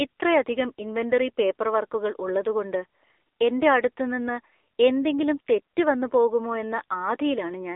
ഇത്രയധികം ഇൻവെന്‍ററി പേപ്പർവർക്കുകൾ ഉള്ളതുകൊണ്ട് എൻ്റെ അടുത്ത് നിന്ന് എന്തെങ്കിലും തെറ്റ് വന്ന് പോകുമോ എന്ന ആധിയിലാണ് ഞാൻ.